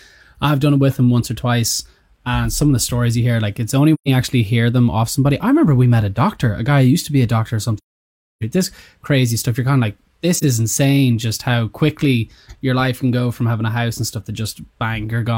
I've done it with him once or twice. And some of the stories you hear, like it's only you actually hear them off somebody. I remember we met a doctor, a guy who used to be a doctor or something street. This crazy stuff. You're kind of like, this is insane just how quickly your life can go from having a house and stuff to just bang, you're